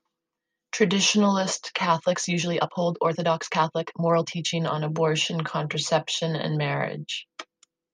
Traditionalist Catholics usually uphold orthodox Catholic moral teaching on abortion, contraception and marriage.